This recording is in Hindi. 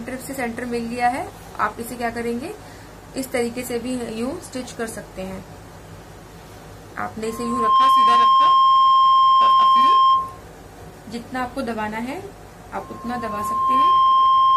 से सेंटर मिल गया है आप इसे क्या करेंगे इस तरीके से भी यूं स्टिच कर सकते हैं आपने इसे यूं रखा सीधा रखा और अपनी जितना आपको दबाना है आप उतना दबा सकते हैं